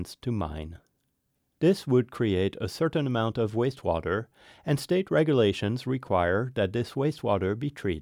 to mine. This would create a certain amount of wastewater, and state regulations require that this wastewater be treated.